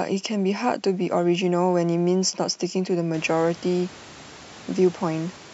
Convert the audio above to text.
but IT can be hard to be original when IT means not sticking to the majority viewpoint